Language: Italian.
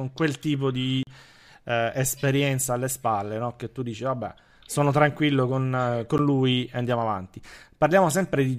con quel tipo di eh, esperienza alle spalle, no? che tu dici vabbè, sono tranquillo con, eh, con lui e andiamo avanti. Parliamo sempre di